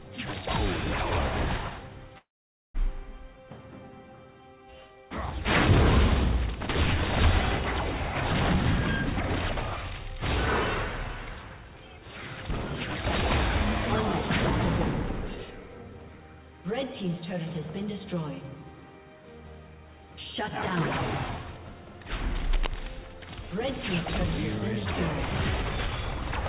Red Team's turret has been destroyed. Shut down. Red Team's turret has been destroyed.